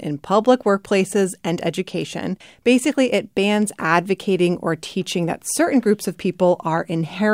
in Public Workplaces and Education. Basically, it bans advocating or teaching that certain groups of people are